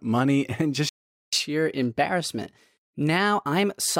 money, and just sheer embarrassment. Now I'm